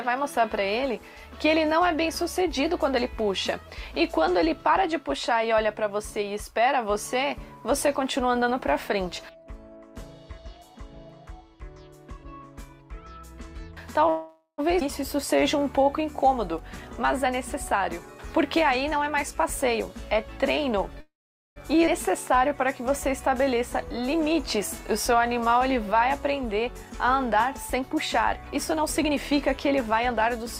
vai mostrar para ele que ele não é bem sucedido quando ele puxa. E quando ele para de puxar e olha para você e espera você, você continua andando para frente. Talvez início isso seja um pouco incômodo, mas é necessário, porque aí não é mais passeio, é treino e necessário para que você estabeleça limites. O seu animal ele vai aprender a andar sem puxar. Isso não significa que ele vai andar do seu